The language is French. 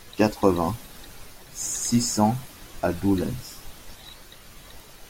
quatre-vingts, six cents à Doullens